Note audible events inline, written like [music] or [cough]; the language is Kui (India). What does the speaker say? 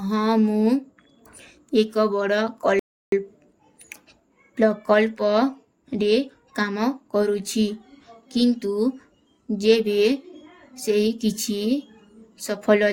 ହାଁ ମୁ ଏକ ବଡା [hesitation] କଲ୍ପରେ କାମ କରୂଛୀ। କିନ୍ତୁ ଜେଵେ ସେଖିଚୀ ସଫଲତା